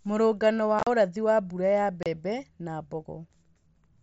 mũrũngano wa ũrathi wa mbura ya mbembe na mbogo